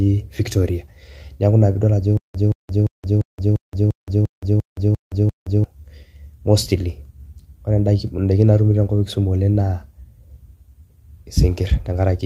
Victoria .niaku ina peedol ajo Mostly ore indaiki naatumi oleng tenkop Kisumu naa isinkir tenkaraki